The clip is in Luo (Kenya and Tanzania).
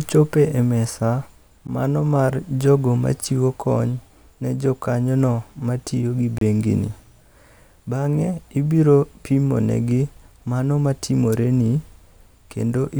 chopo e mesa. Mano mar jogo machiwo kony ne jo kanyono matiyo gi bengi no. Bang'e, ibiro pimo ne gi mano matimore ni, kendo